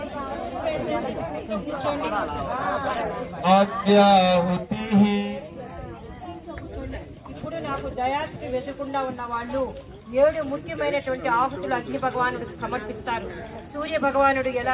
అద్యాహుతి ఇప్పుడు నాకు దయాస్కి వెతకుండా ఉన్న వాళ్ళు ఏడు ముఖ్యమైనటువంటి ఆహుతులు అగ్ని భగవానుడికి సమర్పిస్తారు సూర్య భగవానుడు ఎలా